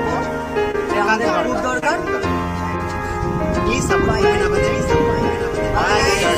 support আমাদের খুব দরকার